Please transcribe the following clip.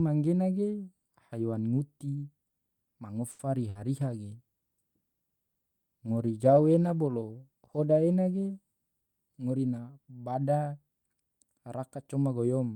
anggena ge haiwan nguti ma ngofa riha-riha ge, ngori jau ena bolo hoda ena ge ngori na bada raka coma goyom.